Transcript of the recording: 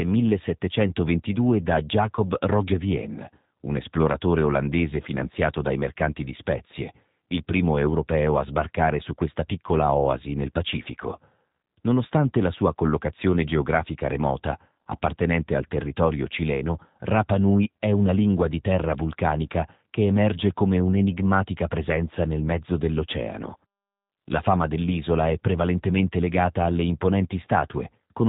1722 da Jacob Rogevien, un esploratore olandese finanziato dai mercanti di spezie, il primo europeo a sbarcare su questa piccola oasi nel Pacifico. Nonostante la sua collocazione geografica remota, appartenente al territorio cileno, Rapa Nui è una lingua di terra vulcanica che emerge come un'enigmatica presenza nel mezzo dell'oceano. La fama dell'isola è prevalentemente legata alle imponenti statue,